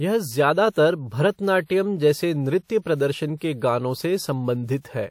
यह ज्यादातर भरतनाट्यम जैसे नृत्य प्रदर्शन के गानों से संबंधित है।